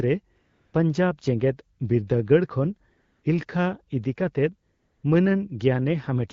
ᱨᱮ ᱯᱟᱱᱡᱟᱵᱽ ᱡᱮᱜᱮᱫ ᱵᱤᱨᱫᱽᱫᱟᱜᱟᱲ ᱠᱷᱚᱱ ᱮᱞᱠᱷᱟ ᱤᱫᱤ ᱠᱟᱛᱮᱜ ᱢᱟᱹᱱᱟᱱ ᱜᱮᱭᱟᱱ ᱮ ᱦᱟᱢᱮᱴ